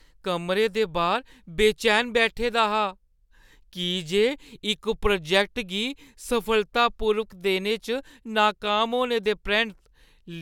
कमरे दे बाह्‌र बेचैन बैठे दा हा की जे इक प्रोजैक्ट गी सफलतापूर्वक देने च नाकाम होने दे परैंत्त